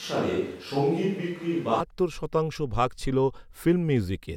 সালে, সঙ্গীত বিক্রির বাহাত্তর শতাংশ ভাগ ছিল ফিল্ম মিউজিকের।